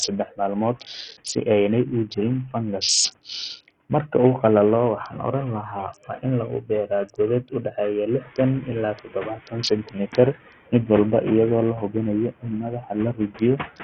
sedex malmod si ayna u galin fangas marka u qalalo waxan oran laha ini lagaliyo godad lixdan ila todobatan sentimitar godka walba iyado madaxa larujinaya